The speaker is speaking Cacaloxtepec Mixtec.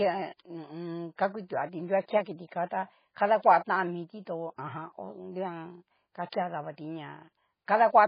kia ho o on. ka kutuati nunguan kea kitika tá, kadakoa tanmiti tó, ajan duan ka kea davati ña kadakua